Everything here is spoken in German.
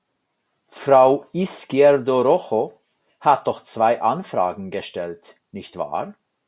Frau Izquierdo Rojo hat doch zwei Anfragen gestellt, nicht wahr?